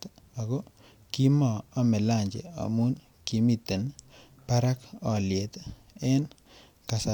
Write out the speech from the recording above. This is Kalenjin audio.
ii ago ko moome lanji amun kimiten barak alyet en